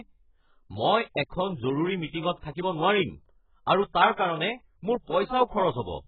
মই এখন জৰুৰী মিটিঙত থাকিব নোৱাৰিম আৰু তাৰ কাৰণে মোৰ পইচাও খৰচ হ'ব